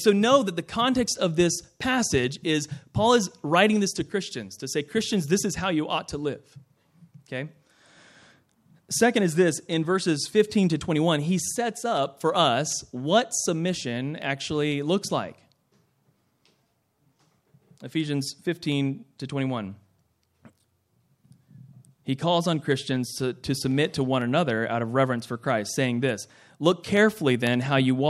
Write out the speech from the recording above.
so, know that the context of this passage is Paul is writing this to Christians to say, Christians, this is how you ought to live. Okay? Second is this in verses 15 to 21, he sets up for us what submission actually looks like. Ephesians 15 to 21. He calls on Christians to, to submit to one another out of reverence for Christ, saying this Look carefully then how you